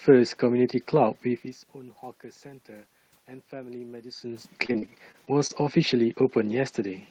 first community club with its own hawker centre and family medicines clinic was officially opened yesterday